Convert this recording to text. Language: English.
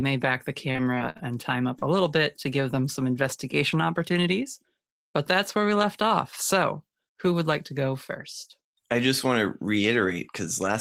may back the camera and time up a little bit to give them some investigation opportunities. But that's where we left off. So, who would like to go first? I just want to reiterate because last